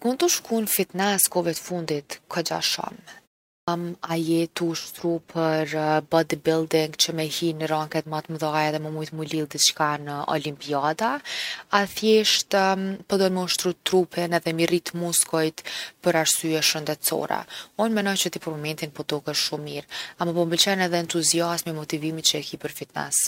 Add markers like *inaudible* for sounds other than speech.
kon tu shku n’fitnes kohëve t’fundit kogja shumë. *hesitation* a je tu ushtru për bodybuilding që me hi n’ranket ma t’mdhaja edhe me mujt mu lidh diçka në olimpiada a thjeshtë po don me ushtru trupin edhe mi rrit muskujt për arsyje shëndetsore? Unë menoj që për momentin ti po dokesh shumë mire. Ama po m’pëlqen edhe entuziasmi, motivimi që e ki për fitnes.